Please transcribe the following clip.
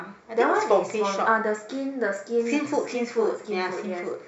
that one is from uh the skin the skin Skinfood Skinfood yes